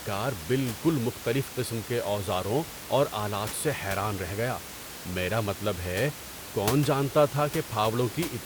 درکار بالکل مختلف قسم کے اوزاروں اور آلات سے حیران رہ گیا۔ میرا مطلب ہے، کون جانتا تھا کہ پھاوڑوں کی